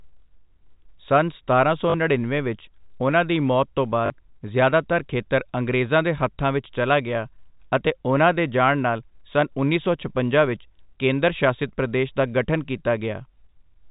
ਸੰਨ ਸਤਾਰਾਂ ਸੌ ਨੜੀਨਵੇਂ ਵਿੱਚ ਉਹਨਾਂ ਦੀ ਮੌਤ ਤੋਂ ਬਾਅਦ ਜ਼ਿਆਦਾਤਰ ਖੇਤਰ ਅੰਗਰੇਜ਼ਾਂ ਦੇ ਹੱਥਾਂ ਵਿੱਚ ਚਲਾ ਗਿਆ ਅਤੇ ਉਹਨਾਂ ਦੇ ਜਾਣ ਨਾਲ ਸੰਨ ਉੱਨੀ ਸੌ ਛਪੰਜਾ ਵਿੱਚ ਕੇਂਦਰ ਸ਼ਾਸਿਤ ਪ੍ਰਦੇਸ਼ ਦਾ ਗਠਨ ਕੀਤਾ ਗਿਆ।